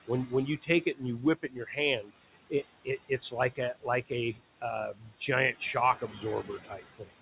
When when you take it and you whip it in your hand, it, it it's like a like a uh, giant shock absorber type thing,